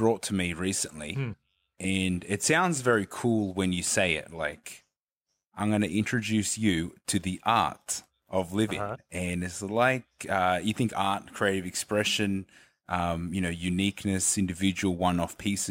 brought to me recently, mm. and it sounds very cool when you say it. Like, I'm going to introduce you to the art of living, uh-huh. and it's like uh, you think art, creative expression, um, you know, uniqueness, individual one-off pieces,